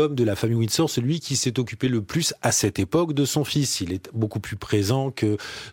hommes de la famille Windsor, celui qui s'est occupé le plus à cette époque de son fils. Il est beaucoup plus présent que